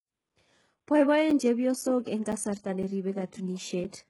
AFCON 2019: Boibooen chepyosok eng kasarta neribe katuniset